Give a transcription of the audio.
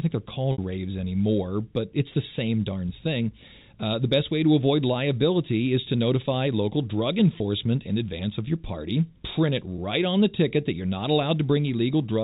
think they're called raves anymore, but it's the same darn thing. Uh, the best way to avoid liability is to notify local drug enforcement in advance of your party. Print it right on the ticket that you're not allowed to bring illegal drugs